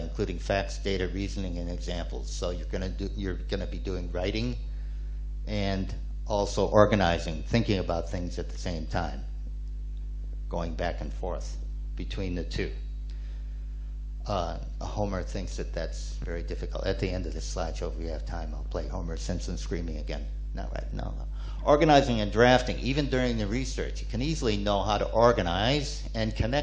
including facts, data, reasoning, and examples. So you're gonna do, you're gonna be doing writing and also organizing, thinking about things at the same time, going back and forth between the two. Uh, Homer thinks that that's very difficult. At the end of this slideshow, if we have time, I'll play Homer Simpson screaming again. Not right, no, no. Organizing and drafting, even during the research, you can easily know how to organize and connect